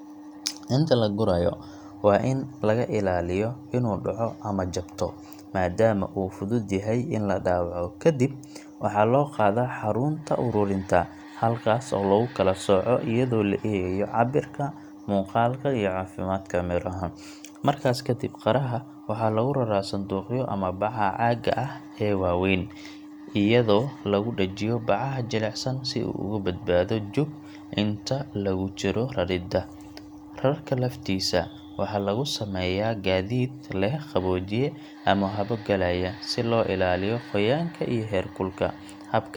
Inta la gurayo, waa in laga ilaaliyo inuu dhaco ama jabto, maadaama uu fudud yahay in la dhaawaco. Ka dib, waxaa loo qaadaa xarunta ururinta, halkaas oo lagu kala sooco iyadoo la eegayo cabbirka, muuqaalka, iyo caafimaadka midhaha. Markaas kadib, qaraha waxaa lagu raraa sanduuqyo ama bacaha caagga ah ee waaweyn, iyadoo lagu dhejiyo bacaha jilicsan si uu uga badbaado jug inta lagu jiro raridda. Rarka laftiisa waxaa lagu sameeyaa gaadiid leh qaboojiye ama hawo galaya, si loo ilaaliyo qoyaanka iyo heerkulka. Habkani